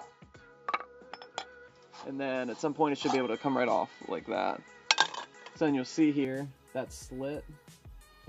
and then at some point it should be able to come right off like that. So then you'll see here that slit,